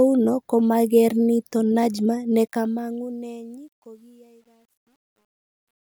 kouno ko mager nito Najma ne kamang'unenyi ko kiyai kasi eng Holiwood